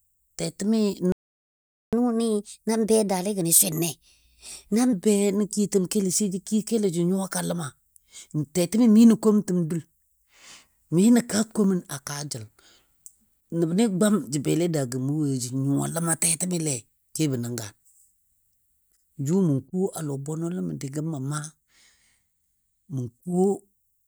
Tɛtɛmi nʊni nan be daligəni swɨle, nan be nən kiyotəm keli sai jə kiyo kelo jə nyuwaka ləma. Tɛtɛmi mi nən komtəm dul, mi nən kaa komən a kaa jəl. Nəbni gwam jə bele daagɔ mə woi jə nyuwa ləma tɛtɛmile kebɔ nən gaan. Jʊ mə ko a lɔ bwenɔlən məndi gəm nə maa mə ko